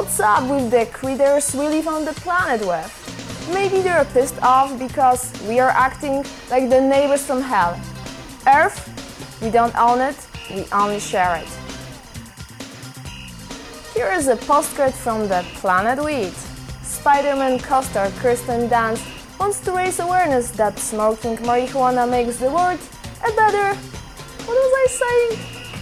What's up with the critters we live on the planet with? Maybe they're pissed off because we are acting like the neighbors from hell. Earth, we don't own it, we only share it. Here is a postcard from the Planet We Eat. Spider-Man co-star Kirsten Dunst wants to raise awareness that smoking marijuana makes the world a better... what was I saying?